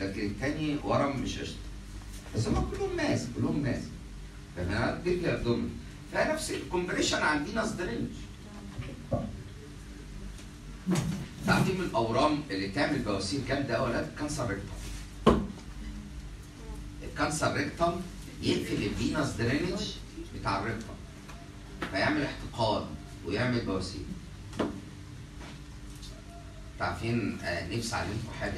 لكن التاني ورم مش قشطه بس هم كلهم ماس كلهم ماس فاهمين على بيبي ابدومنال فنفس الكومبريشن عندنا سدرنج بعدين من الاورام اللي تعمل بواسير جامده ولا كانسر ريكتال الكانسر ريكتال يقفل الفينس درينج بتاع الريكتال فيعمل احتقان ويعمل بواسير عارفين آه، نفسي اعلمكم حاجه